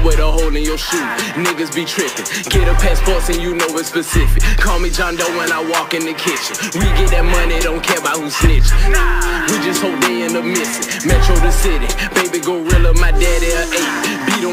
with a hole in your shoe? Niggas be tripping. Get a passport and you know it's specific. Call me John Doe when I walk in the kitchen. We get that money, don't care about who snitch. Nah, we just hope they end up missing. Metro the city, baby gorilla, my daddy a ape